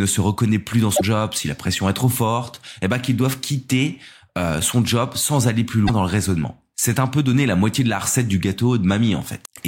ne se reconnaît plus dans job, si la pression est trop forte, eh ben qu'ils doivent quitter euh, son job sans aller plus loin dans le raisonnement. C'est un peu donner la moitié de la recette du gâteau de mamie en fait.